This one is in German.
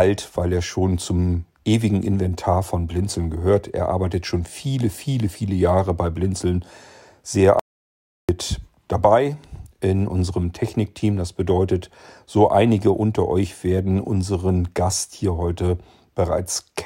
alt, weil er schon zum ewigen Inventar von Blinzeln gehört. Er arbeitet schon viele, viele, viele Jahre bei Blinzeln sehr mit dabei, in unserem Technikteam. Das bedeutet, so einige unter euch werden unseren Gast hier heute bereits